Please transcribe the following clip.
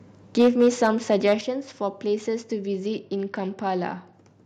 give me some suggestions for places to visit in Kampala